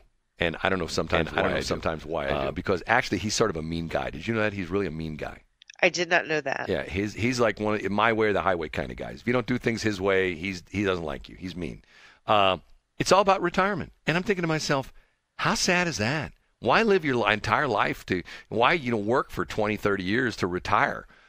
and I don't know sometimes why I do, uh, because actually he's sort of a mean guy. Did you know that he's really a mean guy? I did not know that. Yeah, he's he's like one of my way or the highway kind of guys. If you don't do things his way, he's he doesn't like you. He's mean. Uh, it's all about retirement, and I'm thinking to myself, how sad is that? Why live your entire life to why you know work for 20, 30 years to retire?